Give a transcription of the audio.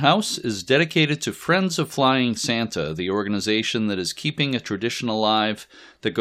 house is dedicated to Friends of Flying Santa, the organization that is keeping a tradition alive that